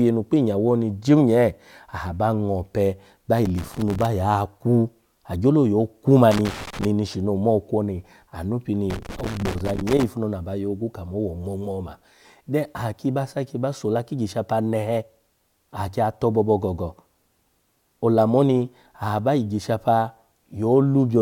ikpiye jim nyee, aha ngo ope ba yi lifu nu ba ya kwu, agyolo yo kwu mani neneshi no omo okwu oni anu pini ogboza nyee yifu nu ni aba yogwu no ongmo-ngmo oma. Then aha ki ba sola ki igyishapa nehe, aha ki ya tobobo gogo, olamu oni aha yi igyishapa lu